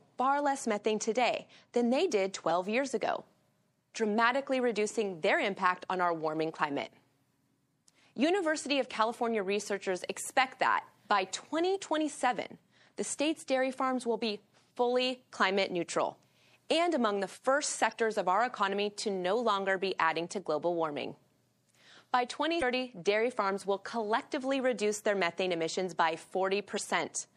far less methane today than they did 12 years ago dramatically reducing their impact on our warming climate. University of California researchers expect that by 2027, the state's dairy farms will be fully climate neutral and among the first sectors of our economy to no longer be adding to global warming. By 2030, dairy farms will collectively reduce their methane emissions by 40%,